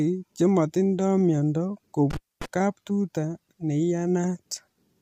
che matindo miendo kobun kaptuta neiyanat